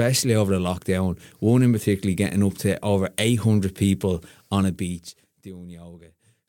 especially over the lockdown. One in particular getting up to over 800 people on a beach doing yoga.